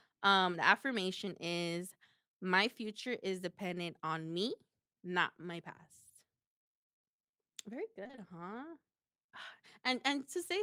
Um the affirmation is my future is dependent on me, not my past. Very good, huh? And and to say